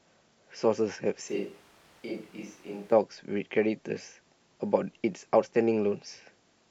sources have said it is in talks with creditors about its outstanding loans